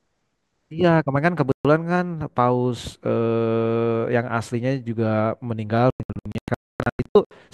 Iya, kemarin kan kebetulan kan paus eh, yang aslinya juga meninggal, meninggal dunia kan. Nah, itu